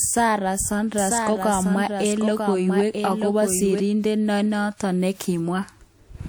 Sarah Sanders kokamwan eng logoiwek okobo sirindet non nemakimwa.